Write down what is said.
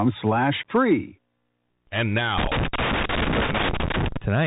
slash free. And now. They play tonight. Tonight